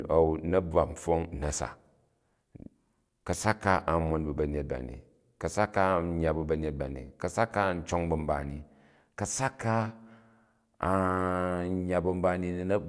a̱u u na̱bvwa npfong u̱ na̱sa. Ka̱sak ka a mon bu ba̱nyet ba ni, kasak ka a yya bu ba̱nyet ba ni, kasak ka a cong ba̱mba ni ka̱sak ka ai yya ba̱ mban ni, ni na̱